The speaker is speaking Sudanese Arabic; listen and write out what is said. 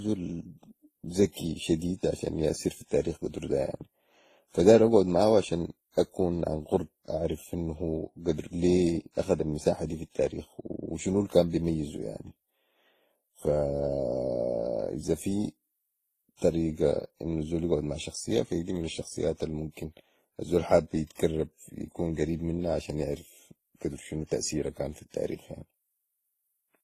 مازول زكي شديد عشان يوثر في التاريخ قدر ده يعني فداير اقعد معاهو عشان اكون عن قرب أعرف انو هو ليه اخد المساحه دي في التاريخ وشنو الكان بميزو يعني ف إذا في طريقة الزول يقعد مع شخصيه فدي من الشخصيات الممكن الزول حالي يتقرب ويكون قريب منها عشان يعرف قدر شنو تاثيرا كان في التاريخ